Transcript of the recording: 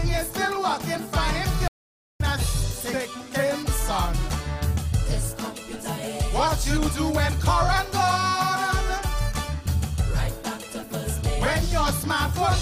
is still working fine. a second son. This computer air. What you do when current gone? Right back to first base. When your smartphone